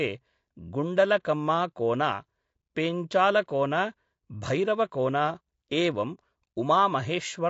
गुंडलकम्मा कोना, पेंचालकोन, भैरवकोन, एवं उमा महेश्वरम्